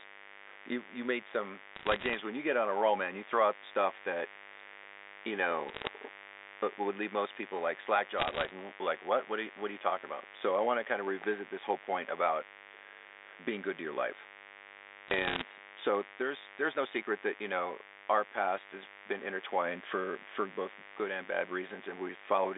you you made some like James when you get on a roll, man, you throw out stuff that you know uh, would leave most people like slack jawed, like like what what are you, what are you talking about? So I want to kind of revisit this whole point about being good to your life. And so there's there's no secret that you know our past has been intertwined for for both good and bad reasons, and we followed